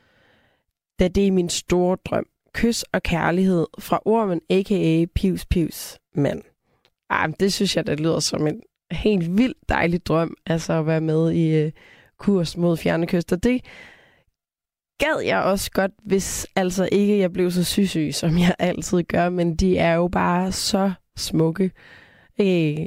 da det er min store drøm kys og kærlighed fra ormen, a.k.a. Pius Pius mand. Ah, det synes jeg, det lyder som en helt vildt dejlig drøm, altså at være med i øh, kurs mod fjerne kyster. Det gad jeg også godt, hvis altså ikke jeg blev så syg, som jeg altid gør, men de er jo bare så smukke, øh,